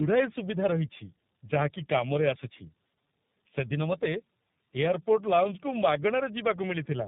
ଗୁଡ଼ାଏ ସୁବିଧା ରହିଛି ଯାହାକି କାମରେ ଆସୁଚି । ସେଦିନ ମତେ ଏୟାରପୋର୍ଟ ଲାଉଞ୍ଜକୁ ମାଗଣାରେ ଯିବାକୁ ମିଳିଥିଲା ।